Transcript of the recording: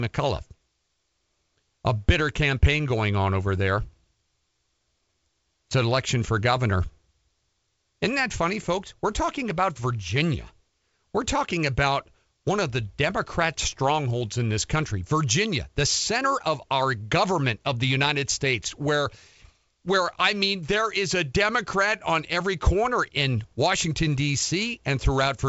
McAuliffe. A bitter campaign going on over there. It's an election for governor. Isn't that funny, folks? We're talking about Virginia. We're talking about one of the Democrat strongholds in this country, Virginia, the center of our government of the United States, where where I mean, there is a Democrat on every corner in Washington, D.C., and throughout